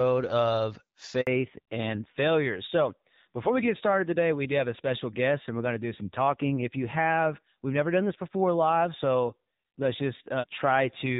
of Faith and Failures. So, before we get started today, we do have a special guest and we're going to do some talking. If you have, we've never done this before live, so let's just uh, try to